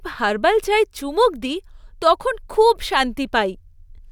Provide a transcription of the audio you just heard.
Herbal চায়ে চুমুক দিই তখন খুব শান্তি পাই।